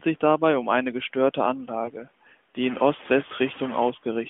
sich dabei um eine gestörte Anlage, die in Ost-West-Richtung ausgerichtet